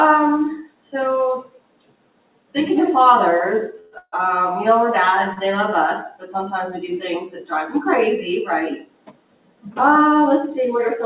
um, so thinking of fathers, um, we all are dads, they love us, but sometimes we do things that drive them crazy, right? Uh, let's see, what are some